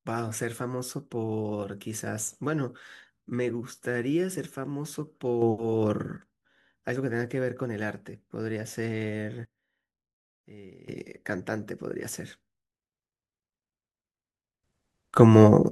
wow, ser famoso por quizás. Bueno, me gustaría ser famoso por algo que tenga que ver con el arte. Podría ser eh, cantante, podría ser. Como,